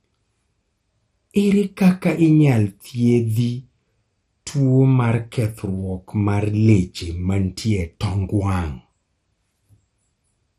ere kaka inyal thiedhi tuo mar kethruok mar leche mantie e tong wang'